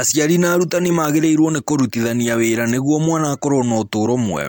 Aciari na arutani magĩrĩirũo nĩ kũrutithania wĩra nĩguo mwana akorũo na ũtũũro mwega.